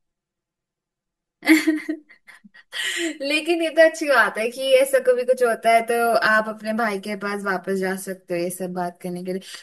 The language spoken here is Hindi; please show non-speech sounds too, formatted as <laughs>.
<laughs> लेकिन ये तो अच्छी बात है कि ऐसा कभी कुछ होता है तो आप अपने भाई के पास वापस जा सकते हो ये सब बात करने के लिए